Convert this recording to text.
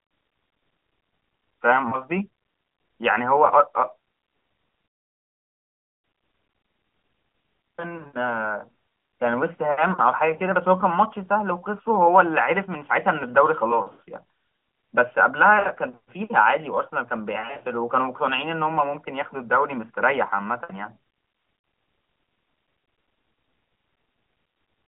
فاهم قصدي يعني هو أر- أر- كان آه، كان ويست هام او حاجه كده بس هو كان ماتش سهل وخسره هو اللي عرف من ساعتها ان الدوري خلاص يعني بس قبلها كان فيها عالي وارسنال كان بيعافر وكانوا مقتنعين ان هم ممكن ياخدوا الدوري مستريح عامه يعني